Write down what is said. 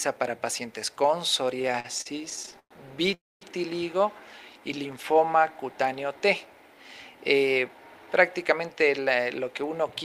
para pacientes con psoriasis, vitiligo y linfoma cutáneo T. Eh, prácticamente lo que uno